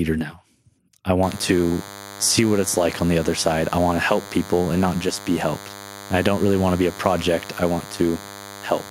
leader now. I want to see what it's like on the other side. I want to help people and not just be helped. And I don't really want to be a project. I want to help